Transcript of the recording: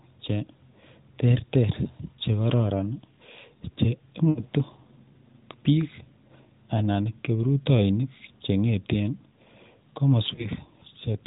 cheterter chekororon che imutu biik anan kiprutoinik cheng'eten komoswek